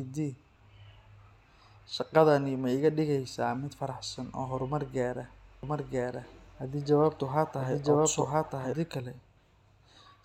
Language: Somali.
isweydii: “Shaadani ma iga dhigaysaa mid faraxsan oo horumar gaara?” Haddii jawaabtu haa tahay, codso. Haddii kale,